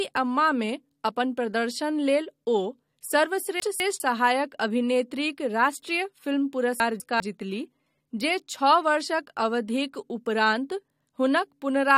अम्मामे अपन प्रदर्शन लेल ओ सर्वश्रेष्ठ सहायक अभिनेत्रीक राष्ट्रीय फिल्म पुरस्कार जीतलीह, जे छओ वर्षक अवधिक उपरान्त हुनक